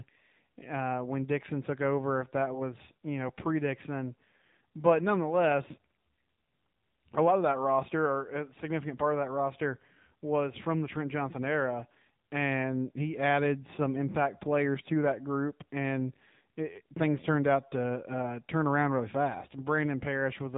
uh, when Dixon took over, if that was, you know, pre Dixon. But nonetheless, a lot of that roster, or a significant part of that roster, was from the Trent Johnson era. And he added some impact players to that group. And it, things turned out to uh, turn around really fast. Brandon Parrish was